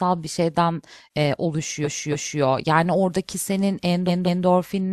bir şeyden e, oluşuyor. Yani oradaki senin endorfinle